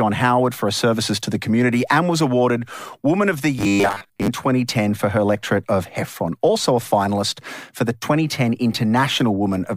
John Howard for her services to the community and was awarded Woman of the Year in 2010 for her electorate of Heffron. Also a finalist for the 2010 International Woman of